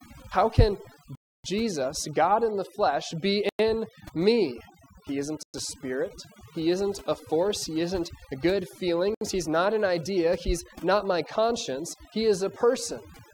How can Jesus, God in the flesh, be in me? He isn't a spirit. He isn't a force. He isn't good feelings. He's not an idea. He's not my conscience. He is a person.